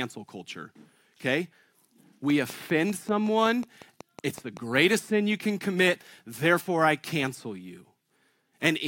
cancel culture, okay? We offend someone, it's the greatest sin you can commit, therefore I cancel you. And